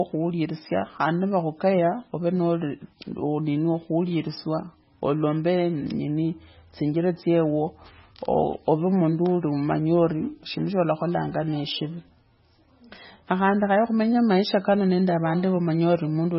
kokhuririsya khandi nivakhuka omanyeori shindu sholakholanga nee shivi na khandi khaye kumenye maisha kano nende vandu vomanya ori mundu